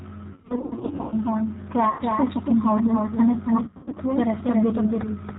Rosie Bonds crashed the second hurdle and is awkward the rest of the race.